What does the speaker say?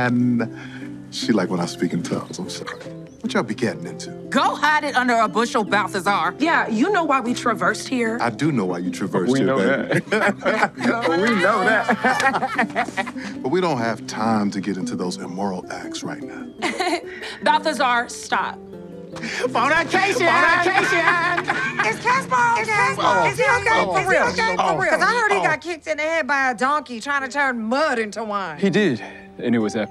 Hannah. She like when I speak in tongues. I'm sorry. What y'all be getting into? Go hide it under a bushel, Balthazar. Yeah, you know why we traversed here. I do know why you traversed we here, know baby. That. we know that. but we don't have time to get into those immoral acts right now. Balthazar, stop. Fornication! Is Casper okay? Well, oh. Is he okay oh, for real? Oh. Because I heard he got kicked in the head by a donkey trying to turn mud into wine. He did, and it was